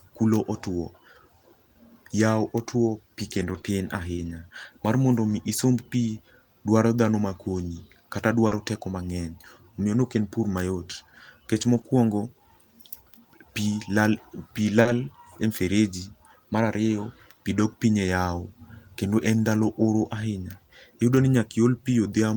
kulo otuo, yao otuo, pii kendo tin ahinya. Mar mondo mi isomb pi dwaro dhano makonyi kata dwaro teko mang'eny. Nikech mokuongo pi lal e fereji, mar ariyo, pi dok piny eyawo kendo en ndalo oro ahinya. Iyudo ni nyaka iol pi odhiambo